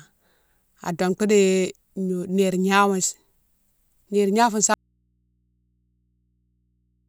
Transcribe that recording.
a dongtou di gno, nire gnawouma, nire gnawouma fou same ado